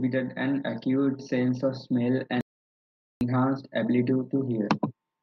an acute sense of smell and enhanced ability to hear.